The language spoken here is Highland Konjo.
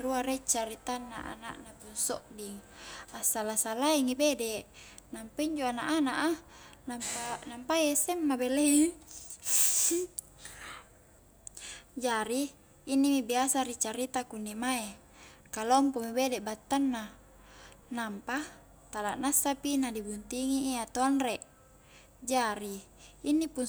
riek caritanna anak na pung sodding assala-salaeng i bede nampa injo ana'-ana' a nampa nampai sma belei jari inni mi biasa ri carita kunni mae, ka lompo mi bede' battang na nampa tala nassapi na dibuntingi i atau anre jari inni pung